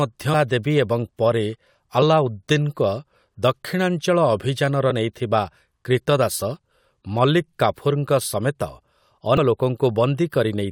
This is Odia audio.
ମଧ୍ୟ କମଳା ଦେବୀ ଏବଂ ପରେ ଆଲ୍ଲାଉଦ୍ଦିନ୍‌ଙ୍କ ଦକ୍ଷିଣାଞ୍ଚଳ ଅଭିଯାନର ନେଇଥିବା କ୍ରୀତଦାସ, ମଲିକ୍ କାଫୁର୍‌ଙ୍କ ସମେତ ଲୋକଙ୍କୁ ବନ୍ଦୀ କରିନେଇଥିଲା